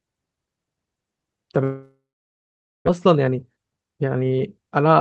طب اصلا يعني يعني انا